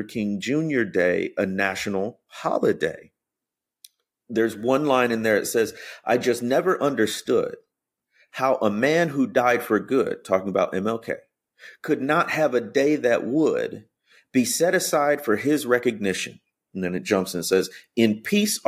King Jr. Day a national holiday. There's one line in there that says, I just never understood how a man who died for good, talking about MLK, could not have a day that would be set aside for his recognition. And then it jumps and it says, In peace